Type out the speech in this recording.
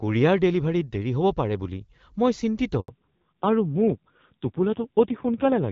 courier ডেলিভাৰীত দেৰি হ'ব পাৰে বুলি মই চিন্তিত আৰু মোক টোপোলাটো অতি সোনকালে